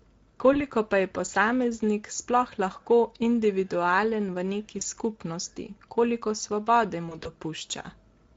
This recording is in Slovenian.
Koliko pa je posameznik sploh lahko individualen v neki skupnosti, koliko svobode mu dopušča?